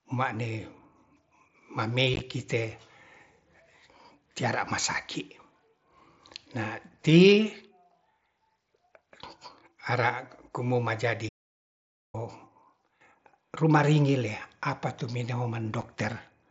ma'ne mamei kite tyiara masaki na tii ara kumoma jadi to ruma ringile apato mena oman dokter